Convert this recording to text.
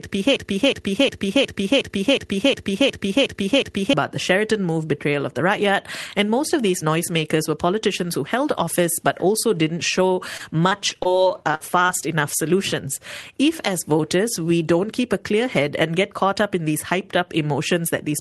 about the Sheraton Move betrayal of the Rakyat, and most of these noisemakers were politicians who held office but also didn't show much or uh, fast enough solutions. If, as voters, we don't keep a clear head and get caught up in these hyped up emotions that these